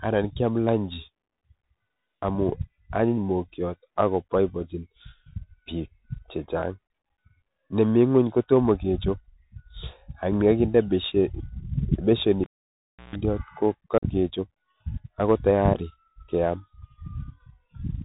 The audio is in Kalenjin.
anan kyam lunch amu anyiny mokiot ako boibochin piik che chang. Ni mi nguny ko tomo kechop ak ne kakinde beshenit pilipiliot ko kakechop ako tayari keam.